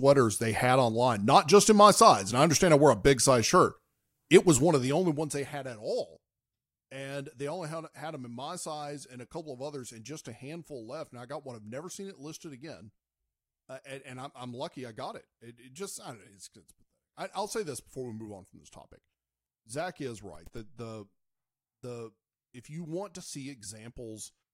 sweaters they had online, not just in my size. And I understand I wear a big size shirt. It was one of the only ones they had at all. And they only had, had them in my size and a couple of others and just a handful left. And I got one. I've never seen it listed again. Uh, and, and I'm, I'm, lucky I got it. It, it just, I know, it's, it's I, I'll say this before we move on from this topic. Zach is right. That the, the, if you want to see examples